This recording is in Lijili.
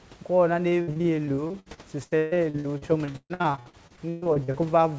ko ɔ na ni avli nyɛlo, sisɛlɛ nyɛlo shɔ mijɛ naa, nki wɔ jɛ kuva